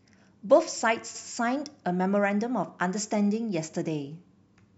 both sides signed a memorandum of understanding yesterday